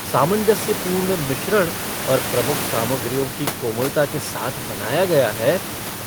सामंजस्यपूर्ण मिश्रण और प्रमुख सामग्रियों की कोमलता के साथ बनाया गया है,